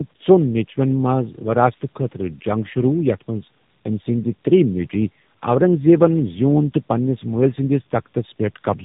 ژۄن نیٚچوٮ۪ن منٛز وراثتہٕ خٲطرٕ جنٛگ شروع یَتھ منٛز أمۍ سٕنٛدۍ ترٛیٚیِم نیٚچوۍ، اورنٛگزیبن زیٛوٗن تہٕ پنٛنِس مٲلۍ سنٛدِس تختس پٮ۪ٹھ قبضہٕ